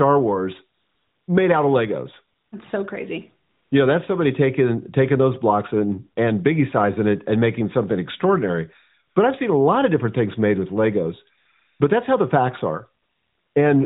Star Wars, made out of Legos. That's so crazy. You know, that's somebody taking taking those blocks and and biggie sizing it and making something extraordinary. But I've seen a lot of different things made with Legos. But that's how the facts are. And,